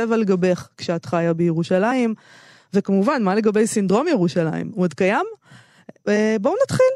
על גבך כשאת חיה בירושלים? וכמובן, מה לגבי סינדרום ירושלים? הוא עוד קיים? אה, בואו נתחיל.